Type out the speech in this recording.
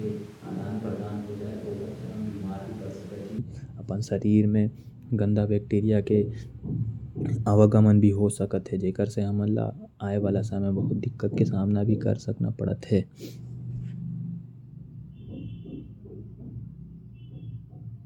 के आदान प्रदान होजायल। बीमार हुए के खतरा भी बना रहल।